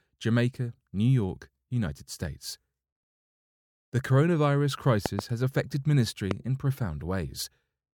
Jamaica, New York, United States. The coronavirus crisis has affected ministry in profound ways.